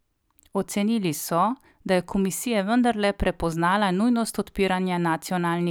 Ocenili so, da je komisija vendarle prepoznala nujnost odpiranja nacionalnih